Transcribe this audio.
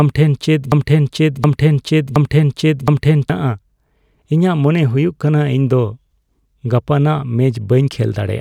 ᱢᱮᱱᱟᱜᱼᱟ ? ᱤᱧᱟᱜ ᱢᱚᱱᱮ ᱦᱩᱭᱩᱜ ᱠᱟᱱᱟ ᱤᱧ ᱫᱚ ᱜᱟᱯᱟᱱᱟᱜ ᱢᱮᱪ ᱵᱟᱹᱧ ᱠᱷᱮᱞ ᱫᱟᱲᱮᱭᱟᱜᱼᱟ